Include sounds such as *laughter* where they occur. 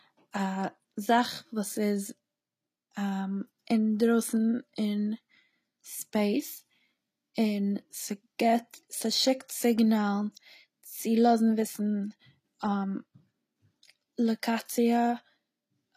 א זאך וואס איז *hesitation* אינדרויסן אין ספעיס, און ס'געבט- ס'שיקט סיגנאלן צו לאזן וויסן *hesitation* לאקאציע